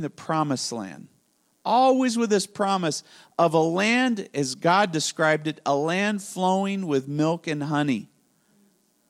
the promised land. Always with this promise of a land, as God described it, a land flowing with milk and honey.